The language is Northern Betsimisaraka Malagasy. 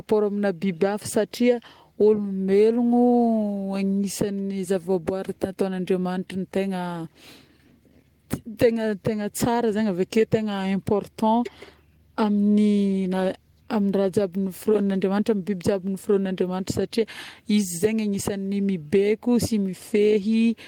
rapport amin'ny biby afa, satria olombelogno agnisan'ny zava-boahary nataon'Andriamanitra tegna, tegna tsara, avekeo tegna important amin-draha jiaby noforogn'Andriamanitra satria izy zegny agnisan'ny mibeko sy mifehy ny